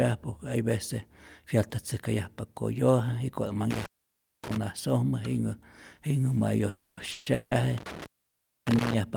hay vece fialtatzäjkayajpa koyoja jikota' manhyajpa konasojmä jinhä jinhä ma yosyaje, minyajpana